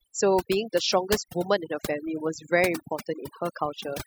so being the strongest woman in a family was very important in her culture